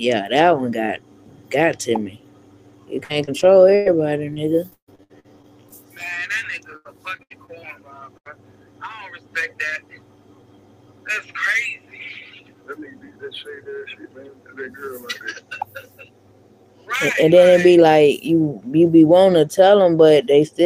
Yeah, that one got got to me. You can't control everybody, nigga. Man, that nigga's a fucking cornball, bro. I don't respect that. That's crazy. That nigga be that shade ass shit, man. That girl like that. right, and then right. it be like you you be wanting to tell them, but they still